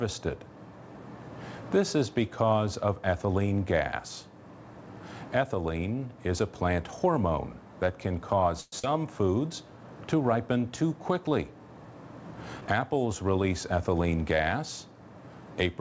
harvested. This is because of ethylene gas. Ethylene is a plant hormone that can cause some foods to ripen too quickly. Apples release ethylene gas.